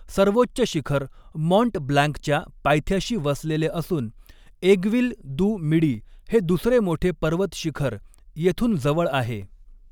सर्वोच्च शिखर माँट ब्लांकच्या पायथ्याशी वसलेले असून ऐग्विल दु मिडी हे दुसरे मोठे पर्वतशिखर येथून जवळ आहे.